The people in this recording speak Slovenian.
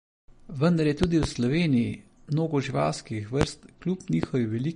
Vendar je tudi v Sloveniji mnogo živalskih vrst kljub njihovi veliki